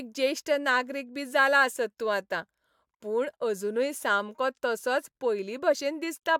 ज्येश्ठ नागरीक बी जाला आसत तूं आतां, पूण अजूनय सामको तसोच पयलींभाशेन दिसता